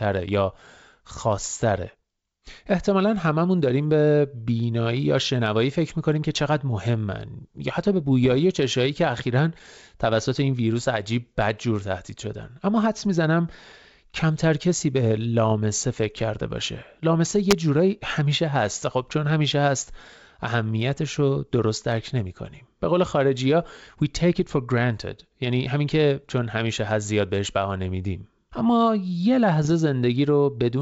یا خاصتره احتمالا هممون داریم به بینایی یا شنوایی فکر میکنیم که چقدر مهمن یا حتی به بویایی و چشایی که اخیرا توسط این ویروس عجیب بدجور تهدید شدن اما حدس میزنم کمتر کسی به لامسه فکر کرده باشه لامسه یه جورایی همیشه هست خب چون همیشه هست اهمیتش رو درست درک نمی کنیم به قول خارجی ها we take it for granted یعنی همین که چون همیشه هست زیاد بهش بها نمیدیم. اما یه لحظه زندگی رو بدون